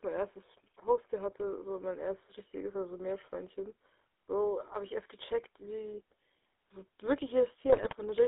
mein erstes Haustier hatte, so mein erstes richtiges, also Meerschweinchen, so habe ich erst gecheckt, wie. Also wirklich jedes Tier einfach eine